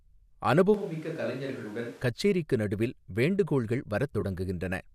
அனுபவமிக்க கலைஞர்களுடன், கச்சேரிக்கு நடுவில், வேண்டுகோள்கள் வரத் தொடங்குகின்றன.